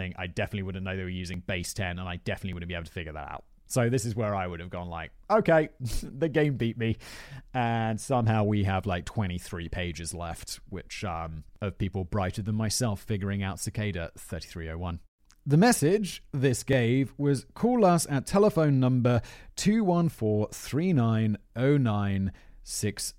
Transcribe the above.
I definitely wouldn't know they were using base 10, and I definitely wouldn't be able to figure that out. So this is where I would have gone like, okay, the game beat me, and somehow we have like 23 pages left, which um, of people brighter than myself figuring out Cicada 3301. The message this gave was call us at telephone number 214 3909